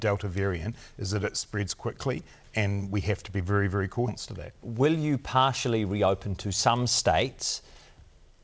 Delta variant is that it spreads quickly and we have to be very, very cautious response to that. Will you partially reopen to some states?